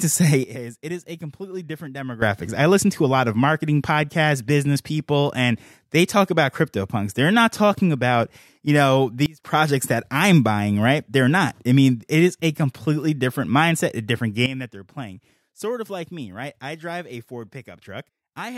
to say is it is a completely different demographics. I listen to a lot of marketing podcasts, business people, and they talk about CryptoPunks. They're not talking about, you know, these projects that I'm buying, right? They're not. I mean, it is a completely different mindset, a different game that they're playing. Sort of like me, right? I drive a Ford pickup truck. I